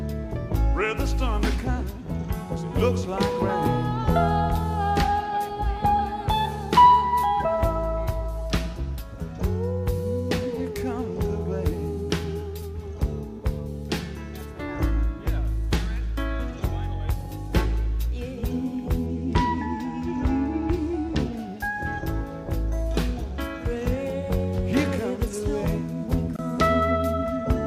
Rather cause it looks like